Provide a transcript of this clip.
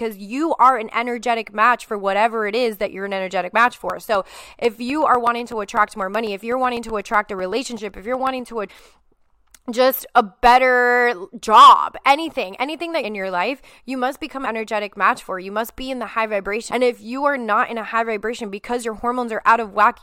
because you are an energetic match for whatever it is that you're an energetic match for. So, if you are wanting to attract more money, if you're wanting to attract a relationship, if you're wanting to just a better job, anything, anything that in your life, you must become energetic match for. You must be in the high vibration And if you are not in a high vibration because your hormones are out of whack,